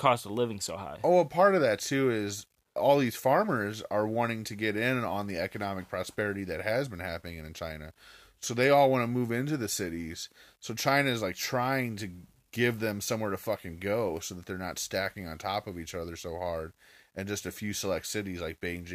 cost of living so high. Oh, a part of that too is all these farmers are wanting to get in on the economic prosperity that has been happening in China. So they all want to move into the cities. So China is like trying to give them somewhere to fucking go so that they're not stacking on top of each other so hard. And just a few select cities like Beijing,